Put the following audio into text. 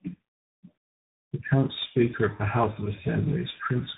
The current Speaker of the House of Assembly is Prince